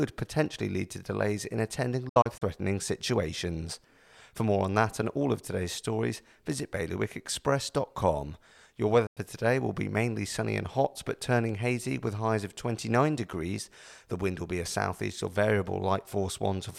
could potentially lead to delays in attending life threatening situations. For more on that and all of today's stories, visit bailiwickexpress.com. Your weather for today will be mainly sunny and hot, but turning hazy with highs of 29 degrees. The wind will be a southeast or variable light force 1 to